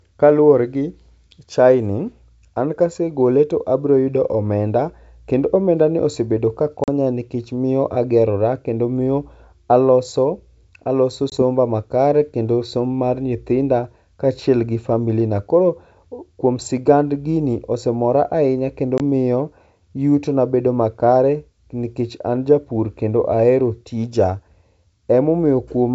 kaluwore gi chaeni an ka asegole to abiro yudo omenda. Kendo omendani osebedo ka konya nikech miyo kagerora kendo miyo alos aloso somba makare kendo som mar nyithinda kaachiel kod familina. Koro kuom sigand gini osemora ahinya kendo miyo yutona bedo makare nikech an japur kendo ahero tija. Emomiyo kuoma